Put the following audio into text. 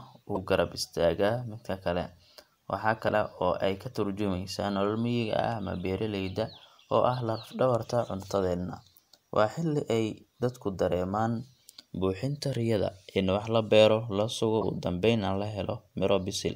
wuu garab istaagaa midka kale. Waxaa kale oo ay ka tarjumaysaa nolol miyiga ah ama beeraleyda oo ah laf dhabarta cuntadeenna. Waa xilli ay dadku dareemaan buuxinta riyada in wax la beero, la sugo, ugu dambeynna la helo miro bisil.